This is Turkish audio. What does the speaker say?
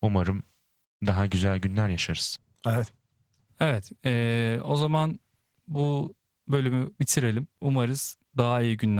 Umarım daha güzel günler yaşarız. Evet. Evet. Ee, o zaman bu bölümü bitirelim. Umarız daha iyi